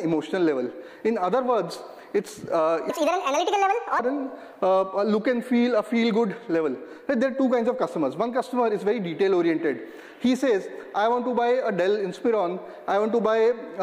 emotional level. In other words, it's, uh, it's either an analytical level or an, a look and feel, a feel good level. Right? There are two kinds of customers. One customer is very detail oriented. He says, I want to buy a Dell Inspiron. I want to buy